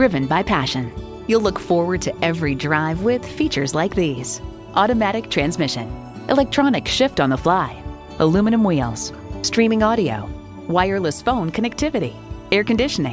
driven by passion. You'll look forward to every drive with features like these automatic transmission, electronic shift on the fly, aluminum wheels, streaming audio, wireless phone connectivity, air conditioning,